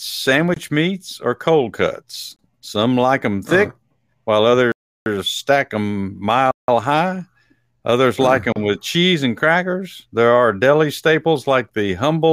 sandwich meats, or cold cuts. Some like them thick, uh-huh. while others stack them mile high. Others uh-huh. like them with cheese and crackers. There are deli staples like the humble